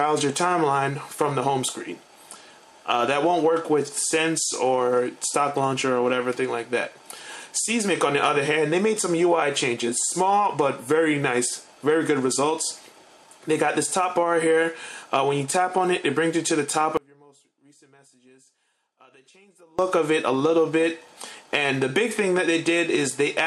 browse your timeline from the home screen. Uh, that won't work with Sense or Stock Launcher or whatever thing like that. Seesmic, on the other hand, they made some UI changes. Small, but very nice. Very good results. They got this top bar here. Uh, when you tap on it, it brings you to the top look of it a little bit. And the big thing that they did is they